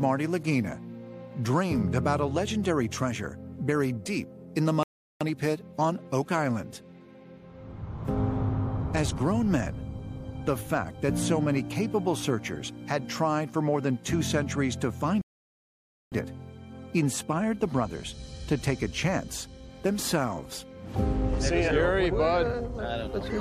Marty Lagina dreamed about a legendary treasure buried deep in the money pit on Oak Island. As grown men, the fact that so many capable searchers had tried for more than two centuries to find it inspired the brothers to take a chance themselves. See ya. Gary, bud.